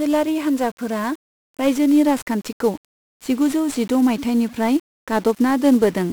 ओनसोलारि हानजाफोरा रायजोनि राजखान्थिखौ जिगुजौ जिद' मायथाइनिफ्राय गाद'बना दोनबोदों।